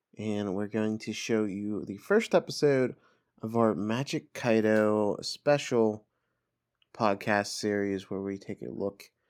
and we're going to show you the first episode of our Magic Kaito special podcast series where we take a look